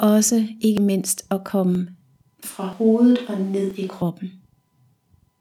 og også ikke mindst at komme fra hovedet og ned i kroppen.